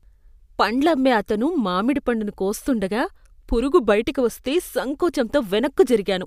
పండ్లమ్మే అతను మామిడి పండును కోస్తుండగా, పురుగు బయటకు వస్తే సంకోచంతో వెనక్కు జరిగాను.